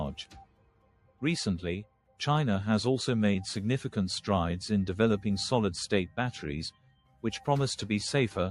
Recently, China has also made significant strides in developing solid-state batteries, which promise to be safer,